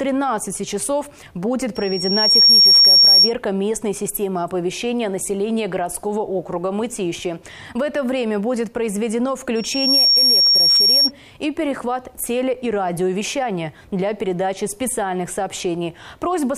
13 часов будет проведена техническая проверка местной системы оповещения населения городского округа Мытищи. В это время будет произведено включение электросирен и перехват теле- и радиовещания для передачи специальных сообщений. Просьба